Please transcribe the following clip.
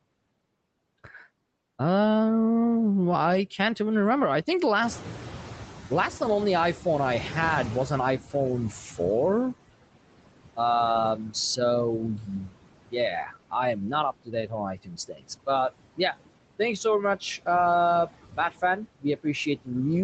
uh, I can't even remember. I think the last last and only iPhone I had was an iPhone 4. Um, so yeah, I am not up to date on iTunes things, but yeah, thank you so much, uh, Batfan. We appreciate the review.